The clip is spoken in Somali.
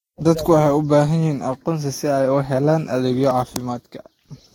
Dadku waxay u baahan yihiin aqoonsi si ay u helaan adeegyada caafimaadka.